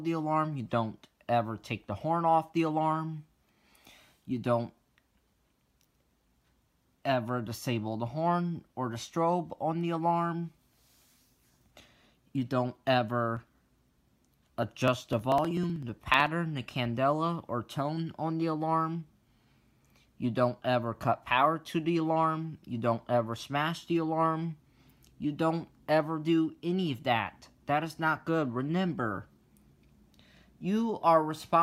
the alarm, you don't ever take the horn off the alarm, you don't ever disable the horn or the strobe on the alarm. You don't ever adjust the volume, the pattern, the candela, or tone on the alarm. You don't ever cut power to the alarm. You don't ever smash the alarm. You don't ever do any of that. That is not good. Remember, you are